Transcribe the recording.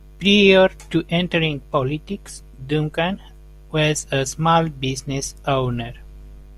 Prior to entering politics, Duncan was a small business owner.